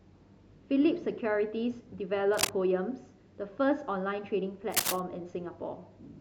Phillip Securities developed Poems the first online trading platform in Singapore